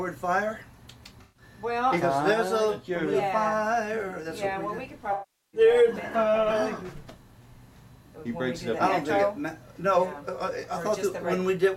word fire? Well, Because uh, there's a you there's a Yeah. fire. That's yeah, well, we could probably There's that. fire. He When breaks it up. the I don't think it. Ma- no, Yeah. uh, I, Or thought that when we did